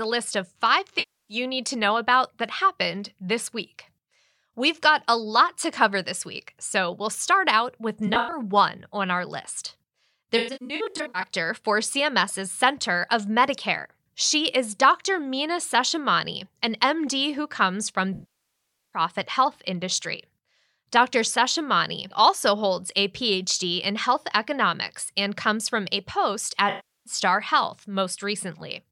a list of five you need to know about that happened this week. We've got a lot to cover this week, so we'll start out with number one on our list. There's a new director for CMS's Center of Medicare, she is Dr. Meena Seshamani, an MD who comes from profit health industry. Dr. Seshamani also holds a PhD in health economics and comes from a post at MedStar Health most recently.